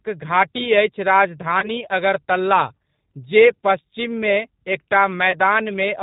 घाटी अछि राजधानी अगरतला, जे पच्छिममे एकटा मैदानमे